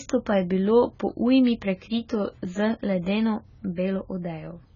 mesto pa je bilo po ujmi prekrito z ledeno belo odejo.